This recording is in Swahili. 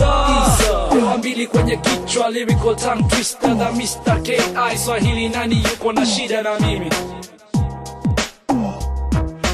Isa, Isa. mbili kwenye kichwa lyrical tongue twister na Mr. KI Swahili nani yuko na shida na mimi